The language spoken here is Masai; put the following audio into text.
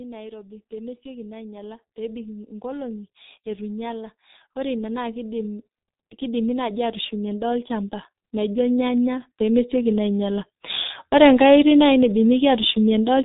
naairobi pee mesioki naa anyala, nebik nkolong'i eitu inyala. Ore ina naa keshumieki naaji ndaiki olchamba naaijo irnyanya pee mesioki naa aainyala. Ore enkae oitoi naaji nadimi aatushumie ndaiki